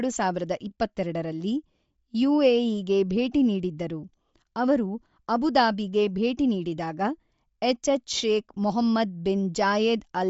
ಸಾವಿರದ ಇಪ್ಪತ್ತೆರಡು ರಲ್ಲಿ ಯುಎಇಗೆ ಭೇಟಿ ನೀಡಿದ್ದರು, ಅವರು ಅಬುಧಾಬಿಗೆ ಭೇಟಿ ನೀಡಿದಾಗ H H Sheikh Mohamed bin Zayed ಅಲ್